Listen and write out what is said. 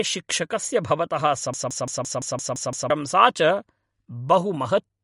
शिक्षकस्य भवतः प्रशंसा च बहु